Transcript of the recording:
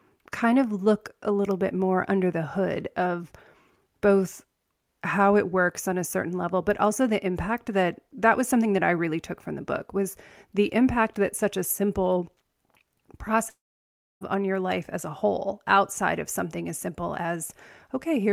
kind of look a little bit more under the hood of both how it works on a certain level but also the impact that that was something that I really took from the book was the impact that such a simple process on your life as a whole outside of something as simple as okay here's